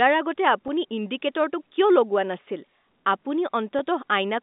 আগতে আপুনি ইণ্ডিকেটৰটো কিয় লগোৱা নাছিল? আপুনি অন্ততঃ